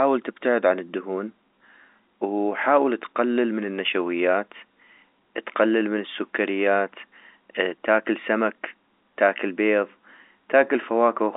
حاول تبتعد عن الدهون ، وحاول تقلل من النشويات ، تقلل من السكريات ، تاكل سمك ، تاكل بيض ، تاكل فواكه